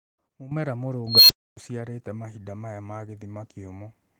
Mu͂mera mu͂ru͂ngaru͂ uciarite mahinda maya ma gi͂thima ki͂u͂mu͂.